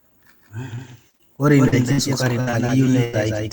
ore indaiki esukari naa keyieu neitae kiti